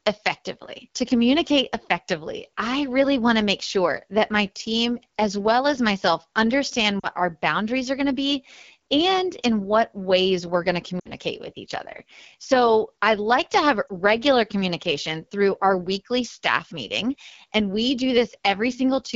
effectively. To communicate effectively, I really want to make sure that my team, as well as myself, understand what our boundaries are going to be and in what ways we're going to communicate with each other. So I like to have regular communication through our weekly staff meeting. And we do this every single